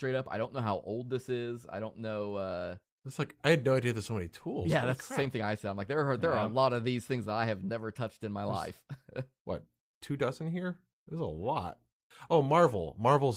straight up, I don't know how old this is. I don't know. uh It's like I had no idea there's so many tools. Yeah, that's the same thing I said. I'm like there are there yeah. are a lot of these things that I have never touched in my there's, life. what two dozen here? There's a lot. Oh, Marvel. Marvel's